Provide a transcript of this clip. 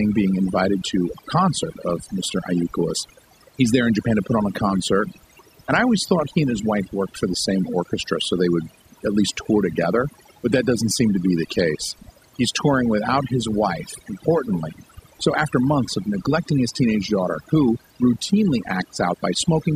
being invited to a concert of Mr. Ayuko's. He's there in Japan to put on a concert. And I always thought he and his wife worked for the same orchestra, so they would at least tour together, but that doesn't seem to be the case. He's touring without his wife, importantly. So, after months of neglecting his teenage daughter, who routinely acts out by smoking,